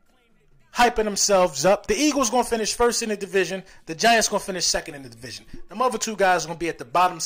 Hyping themselves up. The Eagles gonna finish first in the division. The Giants gonna finish second in the division. The other two guys are gonna be at the bottom